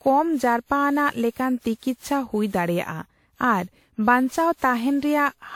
ᱠᱚᱢ ᱡᱟᱨᱯᱟ ᱟᱱᱟᱜ ᱞᱮᱠᱟᱱ ᱛᱤᱠᱤᱪᱪᱷᱟ ᱦᱩᱭ ᱫᱟᱲᱮᱭᱟᱜᱼᱟ ᱟᱨ ᱵᱟᱧᱪᱟᱣ ᱛᱟᱸᱦᱮᱱ ᱨᱮᱭᱟᱜ